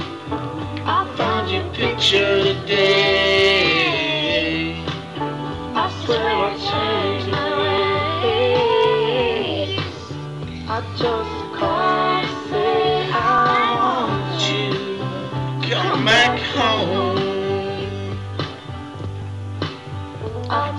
I found your picture today. I swear I changed my ways. I just.